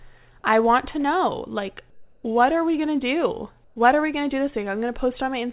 I want to know like, what are we going to do? What are we going to do this week? I'm going to post on my